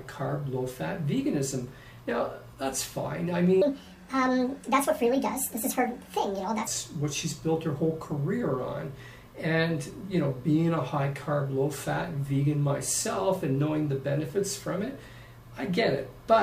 carb, low fat veganism. Now, that's fine. I mean, um, that's what Freelee does. This is her thing, you know, that's what she's built her whole career on. And, you know, being a high carb, low fat vegan myself and knowing the benefits from it, I get it.